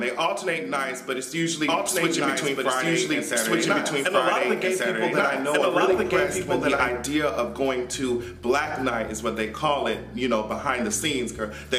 they alternate nights, but it's usually switching between Friday and Saturday nights. And a lot of the gay people that I know are really pressed when the idea of going to black night is what they call it, you know, behind the scenes. Girl. They